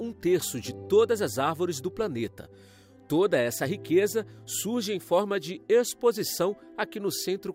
um terço de todas as árvores do planeta. Toda essa riqueza surge em forma de exposição aqui no Centro